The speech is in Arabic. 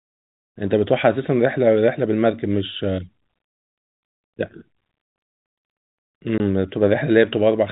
انت بتروح اساسا رحله رحله بالمركب مش لا امم بتبقى الرحله اللي هي بتبقى اربع